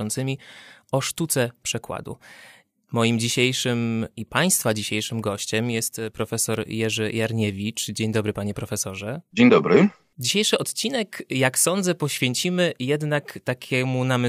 tłumaczącymi o sztuce przekładu. Moim dzisiejszym i Państwa dzisiejszym gościem jest profesor Jerzy Jarniewicz. Dzień dobry, panie profesorze. Dzień dobry. Dzisiejszy odcinek, jak sądzę, poświęcimy jednak takiemu